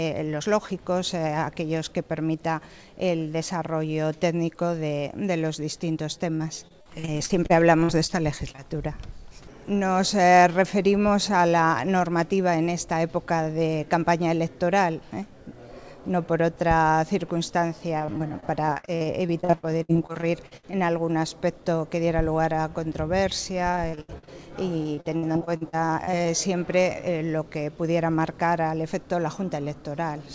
eh, los lógicos, aquellos que permita el desarrollo técnico de, los distintos temas. siempre hablamos de esta legislatura nos referimos a la normativa en esta época de campaña electoral no por otra circunstancia, bueno, para eh, evitar poder incurrir en algún aspecto que diera lugar a controversia y, teniendo en cuenta eh, siempre eh, lo que pudiera marcar al efecto la Junta Electoral.